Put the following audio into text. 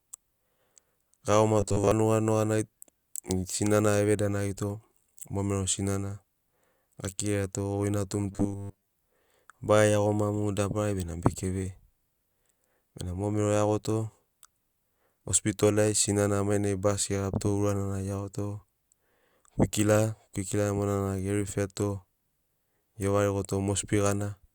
ga iagomato vanuga nugaganai tu sinana eve danagito mo mero sinana ga kiraiato goi natum tu baga iagoma mu dabarai bena be keve bena mo mero e iagoto ospitol ai sinana mainai basi ge gabito uranana ge iagoto kwikila monana ge rife to ge varigoto mosbi gana.